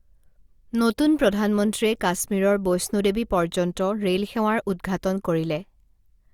নতুন প্ৰধানমন্ত্ৰীয়ে কাশ্মীৰৰ বৈষ্ণুদেৱী পৰ্যন্ত ৰেল সেৱাৰ উদ্ঘাটন কৰিলে